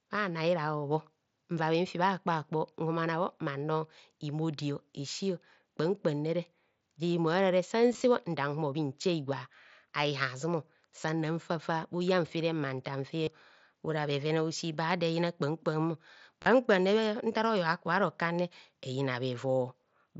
bha naira hobho nva bhin fi bha kpa kpor nhumana bho mmanro imodesi kpam kpamne ji moi san sebho ndan humo bhin ere higwa a’ bhi hazum sanan fafa bhu yan fere mman tan fe ora bhe ven a'osi ba do eyina kpam kpam kpam kpam nta ro yor aka ro kane eyina bhe